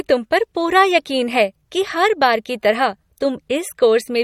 तुम पर पूरा यकीन है कि हर बार की तरह तुम इस कोर्स में